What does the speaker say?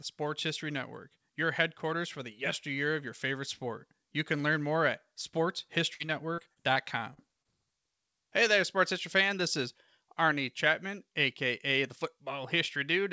the Sports History Network, your headquarters for the yesteryear of your favorite sport. You can learn more at sportshistorynetwork.com. Hey there, sports history fan. This is Arnie Chapman, aka the Football History Dude,